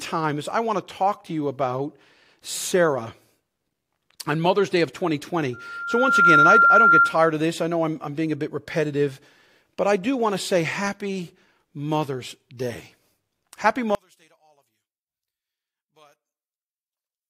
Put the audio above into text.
time. As I want to talk to you about Sarah on Mother's Day of 2020. So, once again, and I, I don't get tired of this, I know I'm, I'm being a bit repetitive, but I do want to say happy Mother's Day. Happy Mother's Day to all of you. But